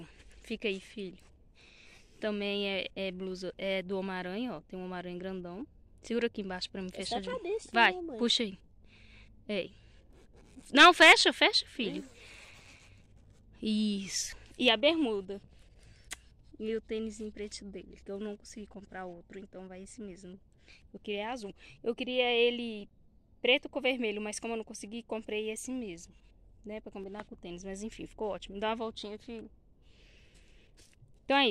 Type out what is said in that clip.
Fica aí, filho. Também é, é blusa, é do Homem-Aranha, ó, tem um Homem-Aranha grandão. Segura aqui embaixo pra me é fechar. De... Cabeça, vai, né, mãe. puxa aí. Ei. Não, fecha, fecha, filho. É. Isso. E a bermuda. E o tênis em preto dele, que eu não consegui comprar outro, então vai esse mesmo. Eu queria azul. Eu queria ele preto com vermelho, mas como eu não consegui, comprei esse mesmo, né? Pra combinar com o tênis, mas enfim, ficou ótimo. Dá uma voltinha, filho. Então é